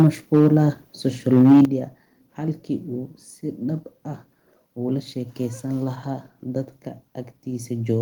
ka dhigaysa doorashooyinka kuwo cadaalad